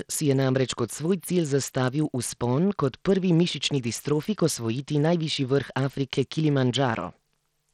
si je namreč kot svoj cilj zastavil vzpon kot prvi mišični distrofik osvojiti najvišji vrh Afrike Kilimandžaro.